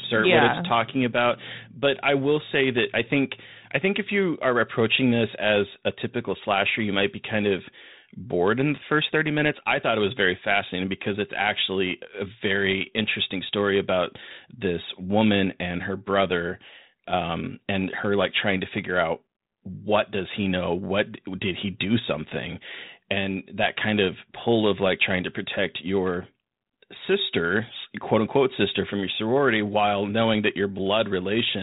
assert yeah. what it's talking about. But I will say that I think I think if you are approaching this as a typical slasher, you might be kind of bored in the first 30 minutes. I thought it was very fascinating because it's actually a very interesting story about this woman and her brother um, and her like trying to figure out what does he know? What did he do something? And that kind of pull of like trying to protect your sister, quote unquote sister from your sorority while knowing that your blood relation